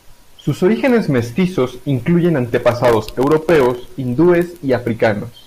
Sus orígenes mestizos incluyen antepasados europeos, hindúes y africanos.